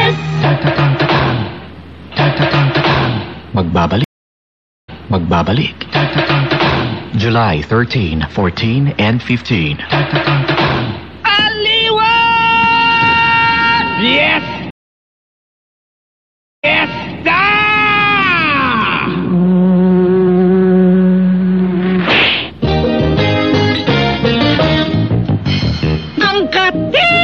Magbabalik. July 13, 14, and 15.